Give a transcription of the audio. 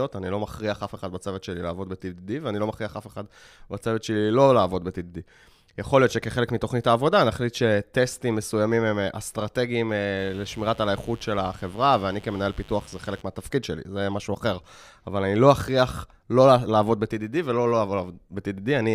אני לא מכריח אף אחד בצוות שלי לעבוד ב-TDD, ואני לא מכריח אף אחד בצוות שלי לא לעבוד ב-TDD. יכול להיות שכחלק מתוכנית העבודה נחליט שטסטים מסוימים הם אה, אסטרטגיים לשמירת על האיכות של החברה, ואני כמנהל פיתוח זה חלק מהתפקיד שלי, זה משהו אחר. אבל אני לא אכריח לא לעבוד ב-TDD ולא לא לעבוד ב-TDD. אני,